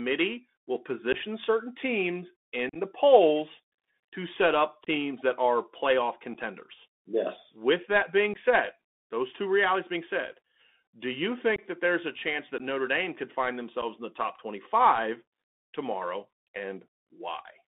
committee will position certain teams in the polls to set up teams that are playoff contenders. Yes. With that being said, those two realities being said, do you think that there's a chance that Notre Dame could find themselves in the top 25 tomorrow and why?